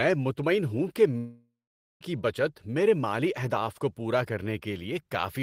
میں مطمئن ہوں کہ میری کی بچت میرے مالی اہداف کو پورا کرنے کے لیے کافی